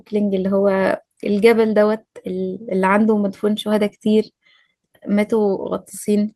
سنوركلينج اللي هو الجبل دوت ال- اللي عنده مدفون شهداء كتير ماتوا غطاسين